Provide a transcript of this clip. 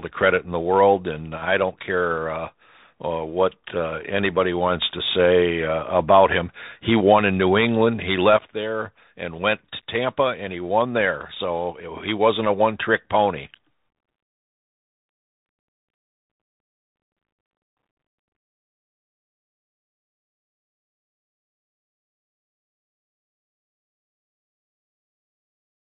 the credit in the world, and I don't care uh, uh, what uh, anybody wants to say uh, about him. He won in New England. He left there and went to Tampa, and he won there. So he wasn't a one-trick pony.